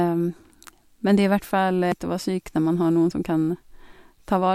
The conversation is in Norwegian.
Men det er i hvert fall greit å være syk når man har noen som kan ta vare